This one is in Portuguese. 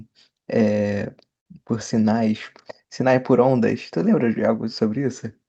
é, por sinais, sinais por ondas. Tu lembra de algo sobre isso?